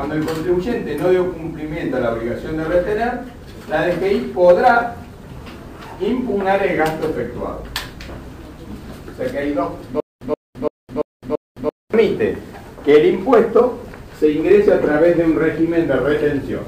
cuando el contribuyente no dio cumplimiento a la obligación de retener, la DGI podrá impugnar el gasto efectuado. O sea que hay dos, dos permite que el impuesto se ingrese a través de un régimen de retención.